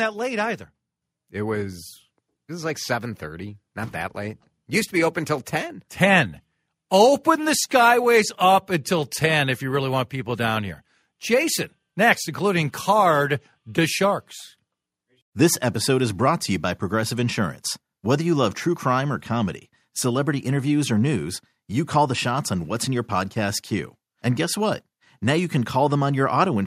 that late either. it was this is like 7:30, not that late. Used to be open till 10. 10. Open the skyways up until 10 if you really want people down here. Jason, next, including Card the Sharks. This episode is brought to you by Progressive Insurance. Whether you love true crime or comedy, celebrity interviews or news, you call the shots on what's in your podcast queue. And guess what? Now you can call them on your auto